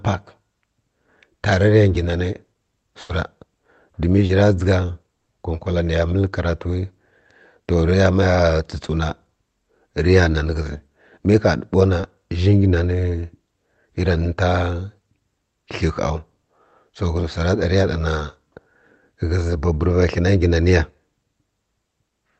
pack ta ra tə ga njə nani wsira domin zhi ra dʒiga ko wkal ni ya məl karatu ro rə ma ya tsə-tsəw na rə ya nani ghə zi zhi ngə na ni ira nta hɨ ghaw ghə zi wsa ra ɗa rə ɗa na ghə zi boburha hi nə ngə na ni ya